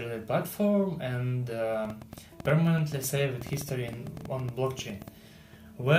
platform and uh, permanently save it history in blockchain,